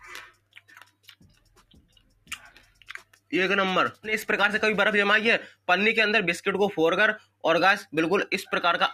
एक नंबर इस प्रकार से कभी बर्फ़ जमाई है पन्नी के अंदर बिस्किट को फोड़ कर और गैस बिल्कुल इस प्रकार का